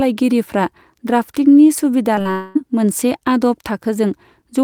सालायगिरिफ्रा द्राफ्टिंनि सुबिधा लानो मोनसे आदब थाखोजों